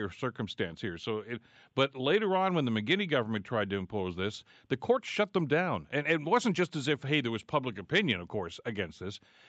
circumstance here. So, it, but later on, when the McGuinty government tried to impose this, the court shut them down, and, and it wasn't just as if hey, there was public opinion, of course, against this.